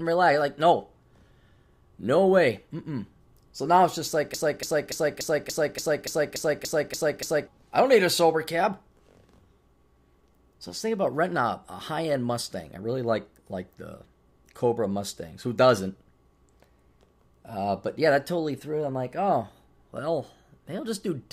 and relax. Like, no, no way. Mm-mm. So now it's just like, I don't need a sober cab. So I was thinking about renting a, a high end Mustang. I really like like the Cobra Mustangs. Who doesn't? Uh, but yeah, that totally threw. It. I'm like, oh, well, maybe I'll just do